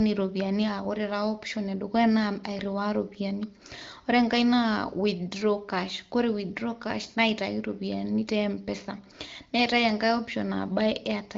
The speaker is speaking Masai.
iropiyiani aa ore taa option edukuya naa airuwaa iropiyiani, ore inkae naa withdraw cash ,ore withdraw cash naa aitayu iropiyiani te mpesa ,neate enkae option naa buy airtime